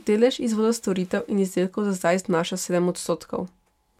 Delež izvoza storitev in izdelkov za zdaj znaša sedem odstotkov.